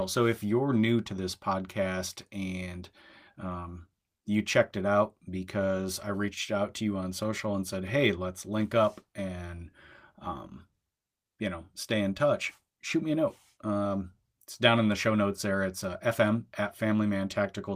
so if you're new to this podcast and um, you checked it out because i reached out to you on social and said hey let's link up and um, you know stay in touch shoot me a note um, it's down in the show notes there it's uh, fm at familymantactical.com